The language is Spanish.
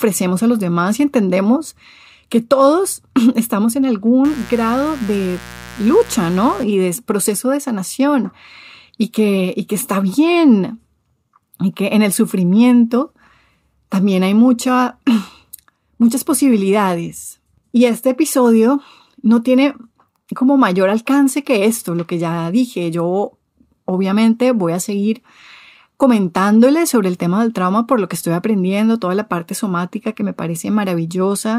ofrecemos a los demás y entendemos que todos estamos en algún grado de lucha, ¿no? Y de proceso de sanación. Y que, y que está bien. Y que en el sufrimiento también hay mucha muchas posibilidades. Y este episodio no tiene como mayor alcance que esto, lo que ya dije. Yo obviamente voy a seguir comentándole sobre el tema del trauma por lo que estoy aprendiendo, toda la parte somática que me parece maravillosa,